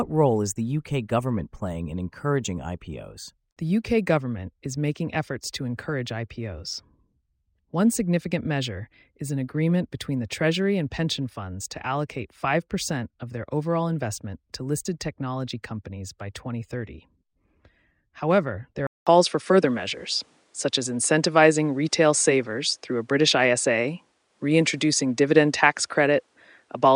role is the UK government playing in encouraging IPOs? The UK government is making efforts to encourage IPOs. One significant measure is an agreement between the Treasury and pension funds to allocate 5% of their overall investment to listed technology companies by 2030. However, there are calls for further measures, such as incentivizing retail savers through a British ISA, reintroducing dividend tax credit,